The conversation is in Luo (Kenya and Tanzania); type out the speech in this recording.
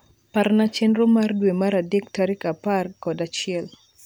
Parna chenro mara dwe mar adek tarik apar kod achiel